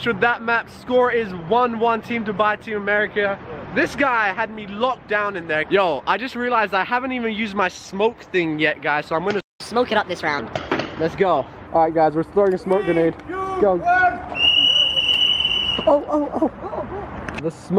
with that map. Score is 1-1 Team Dubai, Team America. This guy had me locked down in there. Yo, I just realized I haven't even used my smoke thing yet, guys. So I'm going to smoke it up this round. Let's go. All right, guys, we're throwing a smoke grenade. Go. Oh, oh, oh. The smoke